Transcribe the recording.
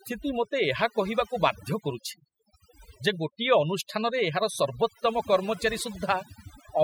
ପରିସ୍ଥିତି ମୋତେ ଏହା କହିବାକୁ ବାଧ୍ୟ କରୁଛି, ଯେ ଗୋଟିଏ ଅନୁଷ୍ଠାନରେ ଏହାର ସର୍ବୋତ୍ତମ କର୍ମଚାରୀ ସୁଦ୍ଧା